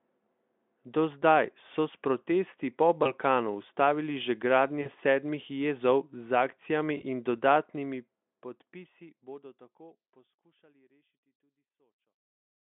Do zdaj so s protesti po Balkanu ustavili že gradnje sedmih jezov, z akcijami in dodatnimi podpisi bodo tako poskušali rešiti tudi Sočo.